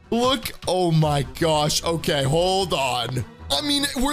Look, oh my gosh. Okay, hold on. I mean, we're